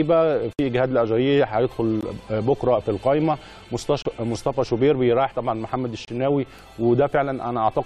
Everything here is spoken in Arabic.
في جهاد الاجريه هيدخل آه، بكره في القائمه مصطفى شوبير بيريح طبعا محمد الشناوي وده فعلا انا اعتقد